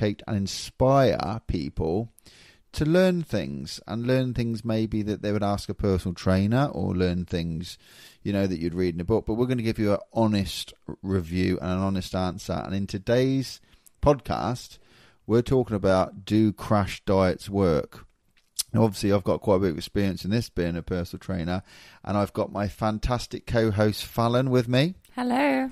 and inspire people to learn things and learn things maybe that they would ask a personal trainer or learn things you know that you'd read in a book but we're going to give you an honest review and an honest answer and in today's podcast we're talking about do crash diets work? obviously, I've got quite a bit of experience in this being a personal trainer, and I've got my fantastic co host Fallon with me. Hello.